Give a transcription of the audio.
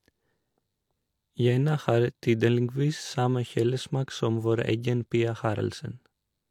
Jenna har tydeligvis samme kjolesmak som vår egen Pia Haraldsen.